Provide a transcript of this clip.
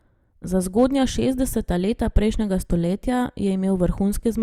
Za zgodnja šestdeseta leta prejšnjega stoletja je imel vrhunske